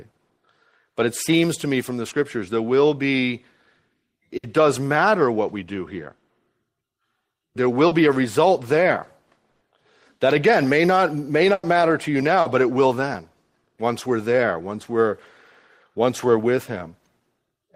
but it seems to me from the scriptures there will be, it does matter what we do here. There will be a result there that, again, may not, may not matter to you now, but it will then, once we're there, once we're, once we're with Him.